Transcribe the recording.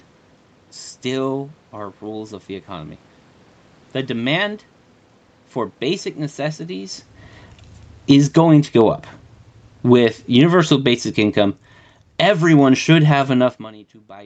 still are rules of the economy. The demand for basic necessities is going to go up. With universal basic income, everyone should have enough money to buy